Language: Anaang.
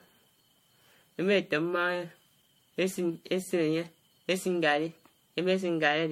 émètém mmóng ésin ésin ényé, ésin garri émésin garri